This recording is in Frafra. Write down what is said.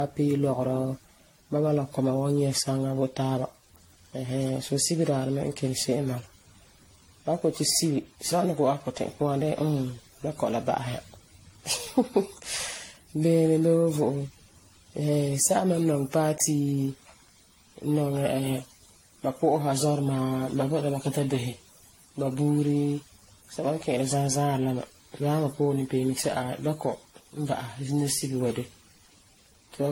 wan pee lɔgerɔ, bama la ba kɔma wan nyɛ saŋa bo taaba ɛɛn hɛɛn. Soo Sibidaaɛrɛ me n kini se'em n bala. Ba san kɔ'ɔm yeti Sini, sɛla n ni wa'am fu puti'irɛ puan na de la mmm, bakɔi la ba'asɛ ya. Beere n be'e wan vo'ose. Ɛɛn, sɛba me n nɔŋɛ pa'ati, nɔŋɛ ba pu'usa zɔduma, ba bɔta ba kiŋɛ ta bisɛ ba buuri, sɛba n ki'iri zaɛ zaarɛ la me, bama ba puurɛ ni pee mɛ ti aai, bakɔi n ba'asɛ zina Sibi wa de, tu wan